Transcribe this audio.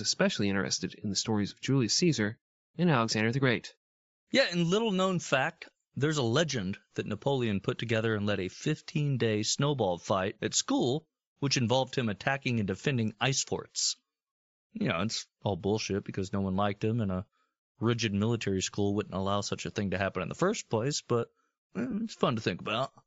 especially interested in the stories of Julius Caesar and Alexander the Great. Yeah, in little known fact there's a legend that Napoleon put together and led a 15 day snowball fight at school, which involved him attacking and defending ice forts. You know, it's all bullshit because no one liked him and a rigid military school wouldn't allow such a thing to happen in the first place, but eh, it's fun to think about.